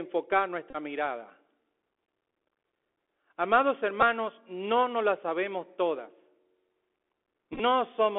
enfocar nuestra mirada. Amados hermanos, no nos la sabemos todas. No somos